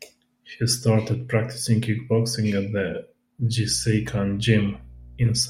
He started practicing kickboxing at the Jiseikan Gym in